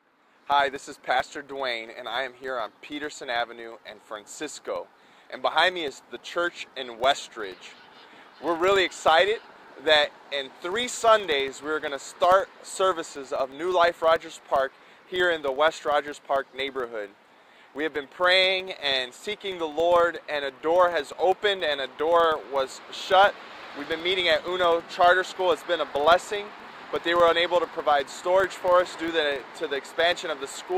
Hi, this is Pastor Dwayne, and I am here on Peterson Avenue and Francisco. And behind me is the church in Westridge. We're really excited that in three Sundays we're going to start services of New Life Rogers Park here in the West Rogers Park neighborhood. We have been praying and seeking the Lord, and a door has opened and a door was shut. We've been meeting at Uno Charter School. It's been a blessing but they were unable to provide storage for us due to the expansion of the school.